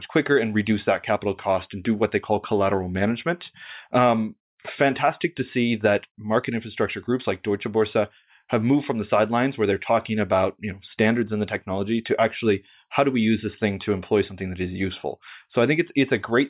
quicker and reduce that capital cost and do what they call collateral management. Um, fantastic to see that market infrastructure groups like Deutsche Börse have moved from the sidelines where they're talking about you know standards in the technology to actually how do we use this thing to employ something that is useful. So I think it's it's a great